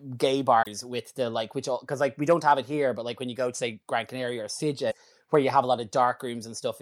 gay bars with the like which all because like we don't have it here but like when you go to say gran canaria or Sitges, where you have a lot of dark rooms and stuff